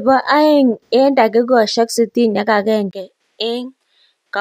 nebo aeng eng dakikoshek 61 eng